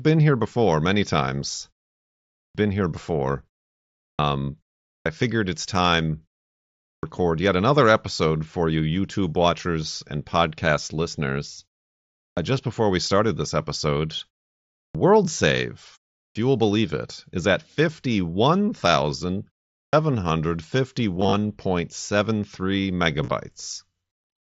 been here before many times. been here before, um, I figured it's time record yet another episode for you YouTube watchers and podcast listeners. Uh, just before we started this episode, world save, you will believe it, is at 51,751.73 megabytes.